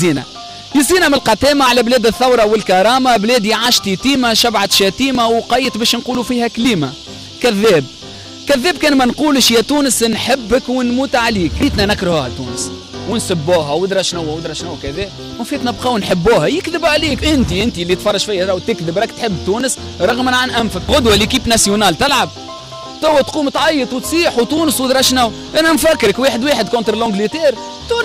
الزينه يزينا من القتامة على بلاد الثورة والكرامة بلادي عاشت يتيمة شبعت شتيمة وقيت باش نقولوا فيها كلمة كذاب كذاب كان ما نقولش يا تونس نحبك ونموت عليك ريتنا نكرهوها تونس ونسبوها ودرا شنو ودرا شنو كذا وفيتنا بقاو نحبوها يكذب عليك انت انت اللي تفرج فيا تكذب راك تحب تونس رغم عن انفك غدوه ليكيب ناسيونال تلعب تو تقوم تعيط وتصيح وتونس ودرا شنو انا مفكرك واحد واحد كونتر لونجليتير تونس